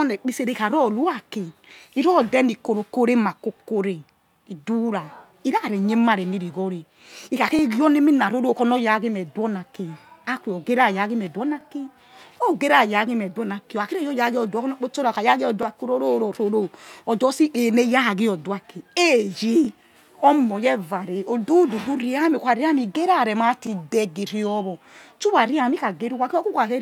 he kha ruo rui aki iro deni korokoro ema kokore du ra he rare nie ema re nitrighore he kha khe ghi ani emi na aki akuwe ogeraya ghimr du oni aki ogerara ghim he doh or na aki ha kha reh yor ra ghi meh doh oni aki akhuw oge rara ghi me doh oni aki uge rara ghi meh doh oni aki ugr ra ra ghi meh doh oniaki akha re your raghiodeh or onokpot sora hr kha ya ghe o doh aki uroro roro or justi kpene raghiodoaki eye omo ye vare odudu du riameh ukhariamrh he ge ra ratide ghe riihwu tsu rare yameh he kha geh reh who khakhe your who kha reh